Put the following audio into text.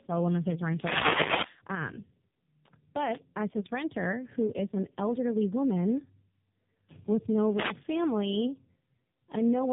sell one of his rentals. Um, but as his renter, who is an elderly woman, with no real family and nowhere